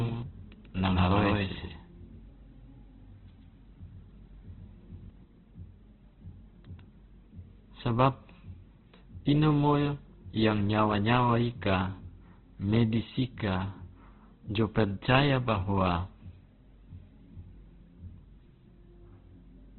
nanga roese. Sabab inomo yang nyawa nyawa ika, medis ika jo percaya bahwa